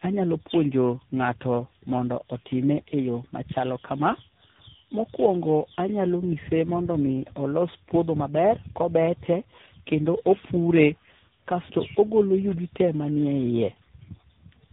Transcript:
anyalo puonjo ng'ato mondo otime e yo machalo kama; mokwongo anyalo ng'ise mondo omi olos puodho maber kobete kendo opure kasto ogolo yugi te manie iye.